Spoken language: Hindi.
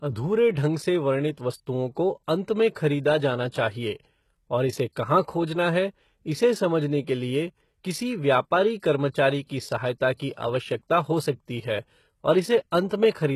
अधूरे ढंग से वर्णित वस्तुओं को अंत में खरीदा जाना चाहिए, और इसे कहां खोजना है, इसे समझने के लिए किसी व्यापारी कर्मचारी की सहायता की आवश्यकता हो सकती है और इसे अंत में खरीदा